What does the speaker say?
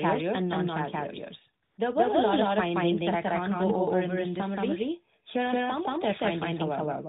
carriers, and non carriers. There were a lot of findings that I can't go over in this summary. Here are some of their findings, however.